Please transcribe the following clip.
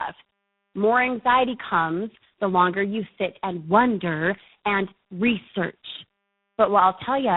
of. More anxiety comes the longer you sit and wonder and research. But what I'll tell you